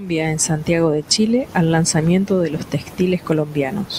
en Santiago de Chile al lanzamiento de los textiles colombianos.